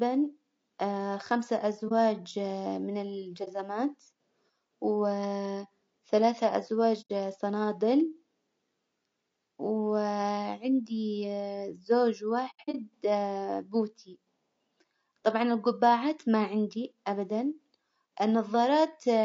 خمسة أزواج من الجزمات، و ثلاثة أزواج صنادل، و عندي زوج واحد بوتي، طبعا الجبعات ما عندي أبدا، النظارات